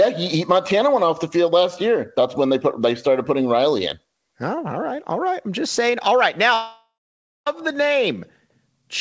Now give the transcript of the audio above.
he, he, Montana went off the field last year. That's when they put they started putting Riley in. Oh, all right, all right. I'm just saying. All right, now love the name,